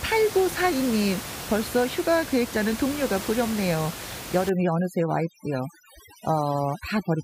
8942님, 벌써 휴가 계획 짜는 동료가 부럽네요. 여름이 어느새 와 있고요. 어, 다 버리고